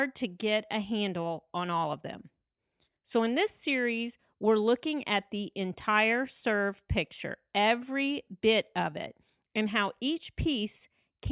to get a handle on all of them. So, in this series, we're looking at the entire serve picture, every bit of it, and how each piece